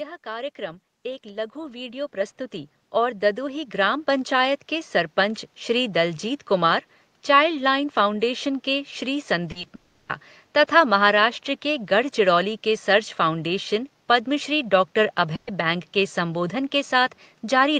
यह कार्यक्रम एक लघु वीडियो प्रस्तुति और ददुही ग्राम पंचायत के sarpanch Shri Daljit Kumar, child line foundation के श्री संदीप तथा महाराष्ट्र के गढ़चिरौली के सर्च फाउंडेशन पद्मश्री डॉक्टर अभय बैंग के संबोधन के साथ जारी